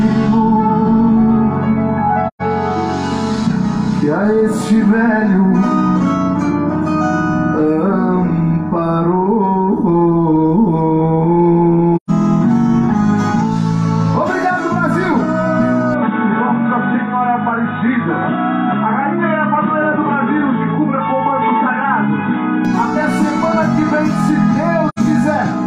a este velho amparou. Obrigado, Brasil! Nossa Senhora Aparecida, a rainha